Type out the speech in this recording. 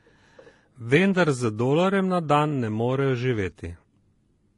Vendar z dolarjem na dan ne morejo živeti.